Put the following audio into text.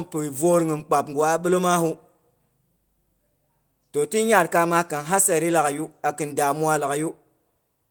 kin voor gin kpab gwa a bilom mahu toh tin yaar kama khan hasari laghai yu a kin damuwa laghai yu,